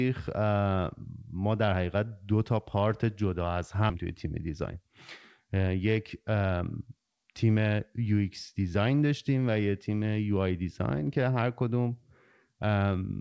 ما در حقیقت دو تا پارت جدا از هم توی تیم دیزاین یک تیم UX دیزاین داشتیم و یه تیم UI دیزاین که هر کدوم